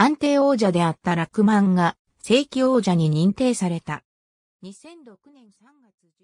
暫定王者であったラクマンが正規王者に認定された。2006年3月